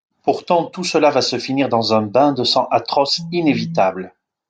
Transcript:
Pourtant tout cela va se finir dans un bain de sang atroce inévitable.